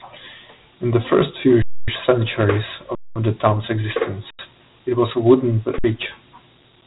In the first few centuries of the town's existence, it was a wooden bridge.